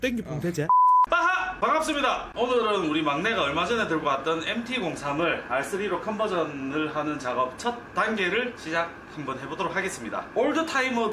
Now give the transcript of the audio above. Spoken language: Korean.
요, 요, 요, 요, 반갑습니다 오늘은 우리 막내가 얼마 전에 들고 왔던 MT-03을 R3로 컨버전을 하는 작업 첫 단계를 시작 한번 해보도록 하겠습니다 올드타이머들은